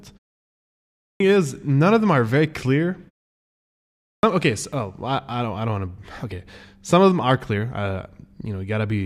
But is, none of them are very clear some okay, so, oh, I, I don't I don't want to okay. Some of them are clear. Uh, you know, you gotta be